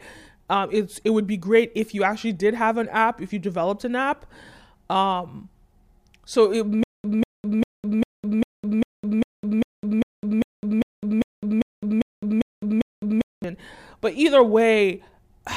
um, it's it would be great if you actually did have an app, if you developed an app. Um, so it may But either way,